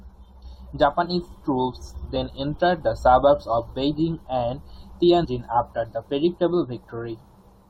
Japanese troops then entered the suburbs of Beijing and Tianjin after the predictable victory.